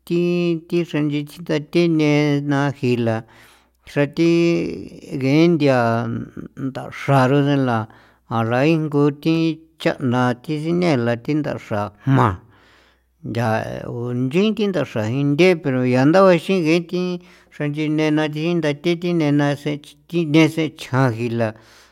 thi thi xra nchechjin ta thi nenaa jila xra thi ngee nthia ndaxra role la janaingo thji chaa'na thi sinela thi ndaxra jma nya o nchin thi ndaxra jinthe pero yaa nda juexin ngee nth'i xranchi ne na nchin nda thi thi nena sechji thi sen chjan jila